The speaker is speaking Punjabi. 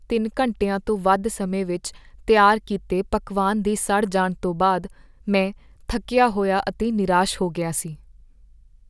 ਤਿੰਨ ਘੰਟਿਆਂ ਤੋਂ ਵੱਧ ਸਮੇਂ ਵਿੱਚ ਤਿਆਰ ਕੀਤੇ ਪਕਵਾਨ ਦੇ ਸੜ ਜਾਣ ਤੋਂ ਬਾਅਦ ਮੈਂ ਥੱਕਿਆ ਹੋਇਆ ਅਤੇ ਨਿਰਾਸ਼ ਹੋ ਗਿਆ ਸੀ।